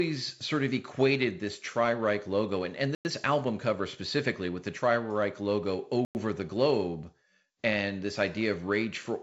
always sort of equated this Tri Ryche logo and, and this album cover specifically with the Tri Ryche logo over the globe and this idea of rage for